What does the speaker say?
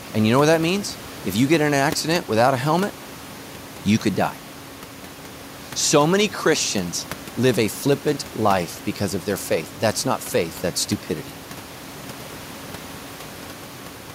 And you know what that means? If you get in an accident without a helmet, you could die. So many Christians live a flippant life because of their faith. That's not faith, that's stupidity.